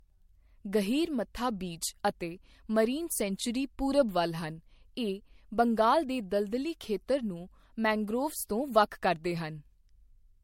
Gahirmatha beach ਅਤੇ marine sanctuary ਪੂਰਬ ਵੱਲ ਹਨ, ਇਹ ਬੰਗਾਲ ਦੇ ਦਲਦਲੀ ਖੇਤਰ ਨੂੰ ਮੈਂਗ੍ਰੋਵਜ਼ ਤੋਂ ਵੱਖ ਕਰਦੇ ਹਨ।